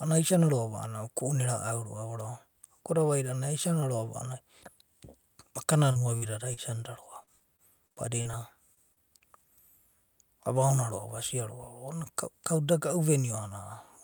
a’anana aisania roa’va a’anana uko una era’au roa, va. Agoda vaida aisania roa. va a’anana makana da nuavi dada aisaroa’va. badinana, ava onia roa’va, onina kauda eda ga’u venio a’anana,